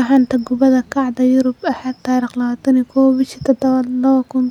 xanta kubada cagta Yurub Axad 21.07.2017: Carroll, De Gea, Pepe, Almada, Janssen, Sessegnon,